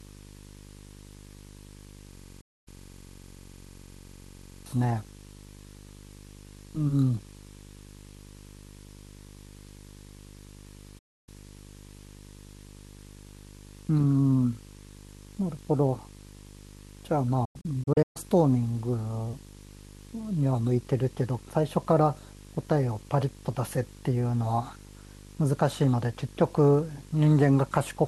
すね。うん、うん、なるほど。じゃあ、まあ、ブレインストーミングには向いてるけど、最初から答えをパリッと出せっていうのは難しいので、結局人間が賢